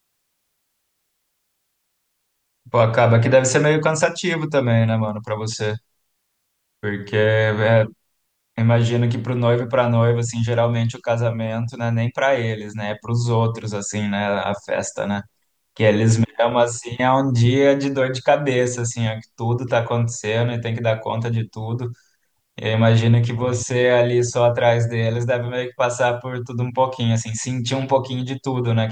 Pô, acaba que deve ser meio cansativo também, né, mano, pra você. Porque é, imagino que pro noivo e pra noiva, assim, geralmente o casamento não é nem pra eles, né? É pros outros, assim, né? A festa, né? Que eles mesmo, assim, é um dia de dor de cabeça, assim, é que tudo tá acontecendo e tem que dar conta de tudo. Eu imagino que você ali só atrás deles deve meio que passar por tudo um pouquinho, assim, sentir um pouquinho de tudo, né,